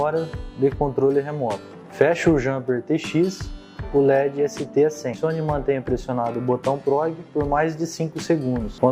memória de controle remoto. Feche o jumper TX, o LED ST acende. Pressione e mantenha pressionado o botão PROG por mais de 5 segundos. Quando